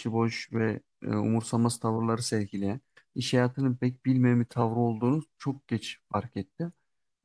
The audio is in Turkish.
başıboş ve e, umursamaz tavırları sergileyen iş hayatını pek bilmeyen bir tavrı olduğunu çok geç fark etti.